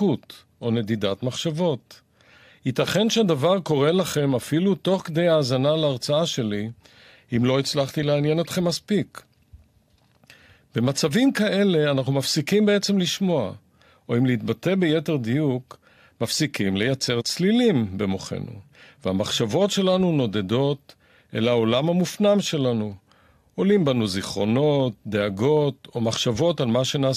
או נדידת מחשבות. ייתכן שהדבר קורה לכם אפילו תוך כדי האזנה להרצאה שלי, אם לא הצלחתי לעניין אתכם מספיק. במצבים כאלה אנחנו מפסיקים בעצם לשמוע, או אם להתבטא ביתר דיוק, מפסיקים לייצר צלילים במוחנו, והמחשבות שלנו נודדות אל העולם המופנם שלנו. עולים בנו זיכרונות, דאגות או מחשבות על מה שנעשה